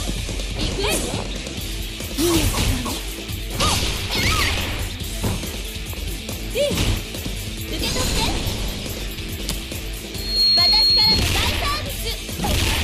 私からの大サービスお手